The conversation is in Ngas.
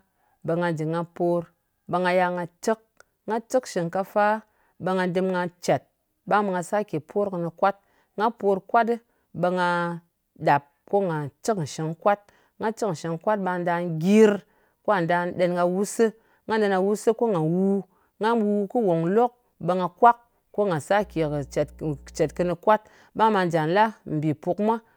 ɓe nga jɨ nga por. Ɓe nga ya nga cɨk. Nga cɨk shingkafa, ɓe nga dɨm nga cèt, ɓang ɓe nga sake por kɨnɨ kwat. Nga por kwat ɗɨ, ɓe nga ɗap ko nga cɨk nshɨng kwat. Nga cɨk nshɨng kwat ɓa nɗa gyir kwà nɗa ɗen ka wusiɨ. Nga ɗen ka wusɨ ko ngà wu. Nga wu, kɨ ong lok, ɓe nga kwak, ko nga sake kɨ cet kɨnɨ kwat. Ɓang ɓa nja la mbì puk mwa,